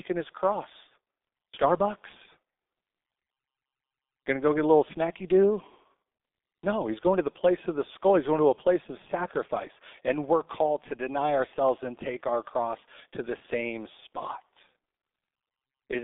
taking his cross? Starbucks? Gonna go get a little snacky do? No, he's going to the place of the skull. He's going to a place of sacrifice. And we're called to deny ourselves and take our cross to the same spot. It